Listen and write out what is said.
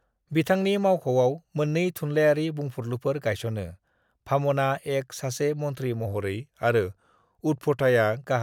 बिथांनि मावख'आव मोन्नै थुनलाइयारि बुंफुरलुफोर गायस'नो: भाम'ना एक सासे मन्थ्रि महरै आरो उदभथाया